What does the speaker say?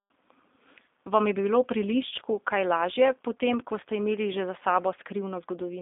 Vam je bilo pri Liščku kaj lažje, potem, ko ste imeli že za sabo Skrivno zgodovino?